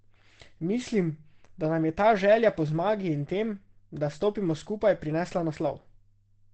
Mislim, da nam je ta želja po zmagi in tem, da stopimo skupaj, prinesla naslov.